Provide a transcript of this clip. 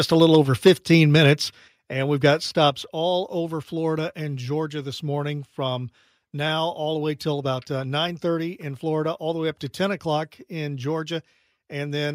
a little over 15 minutes, and we've got stops all over Florida and Georgia this morning from now all the way till about uh, 9.30 in Florida, all the way up to 10 o'clock in Georgia, and then